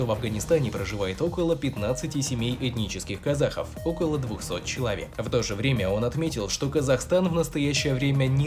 в Афганистане проживает около 15 семей этнических казахов, около 200 человек. В то же время он отметил, что Казахстан в настоящее время не